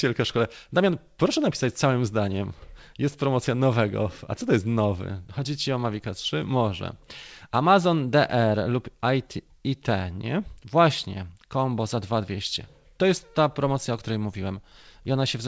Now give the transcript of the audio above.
w szkole. Damian, proszę napisać całym zdaniem. Jest promocja nowego. A co to jest nowy? Chodzi ci o Mavica 3? Może. Amazon DR lub IT, IT nie? Właśnie, combo za 2200. To jest ta promocja, o której mówiłem. I ona się w